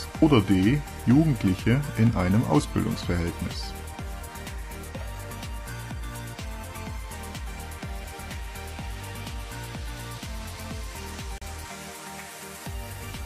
Oder D. Jugendliche in einem Ausbildungsverhältnis?